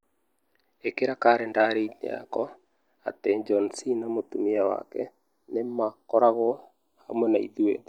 ĩkĩra kalendarĩ-inĩ yakwa atĩ John C. na mũtumia wake nĩ makoragwo hamwe na ithuĩ